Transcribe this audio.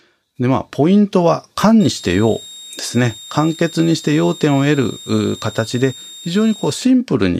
で、まあ、ポイントは、間にしてようですね。簡潔にして要点を得る形で、非常にこうシンプル